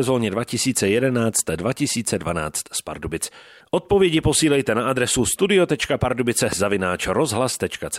sezóně 2011-2012 z Pardubic. Odpovědi posílejte na adresu studio.pardubice rozhlas.cz.